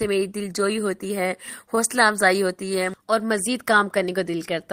से मेरी दिल जोई होती है हौसला अफजाई होती है और मज़ीद काम करने को दिल करता